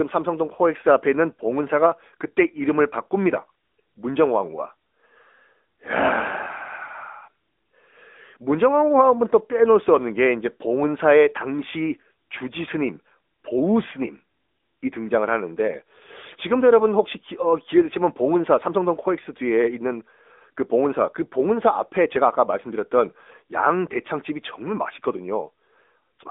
삼성동 코엑스 앞에 있는 봉은사가 그때 이름을 바꿉니다. 문정왕후가. 야. 문정왕후 하면 또 빼놓을 수 없는 게 이제 봉은사의 당시 주지 스님, 보우 스님 이 등장을 하는데 지금도 여러분 혹시 기, 어, 기회 되시면 봉은사 삼성동 코엑스 뒤에 있는 그 봉은사 그 봉은사 앞에 제가 아까 말씀드렸던 양 대창집이 정말 맛있거든요. 좀